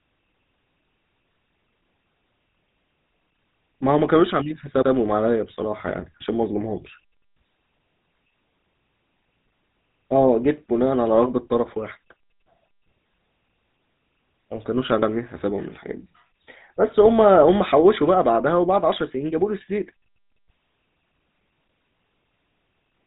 ما هم ما كانوش عاملين حسابهم عليا بصراحة يعني عشان ما أظلمهمش اه جيت بناء على رغبة طرف واحد هم ما كانوش عاملين حسابهم للحاجات دي بس هم هم حوشوا بقى بعدها وبعد 10 سنين جابوا لي سرير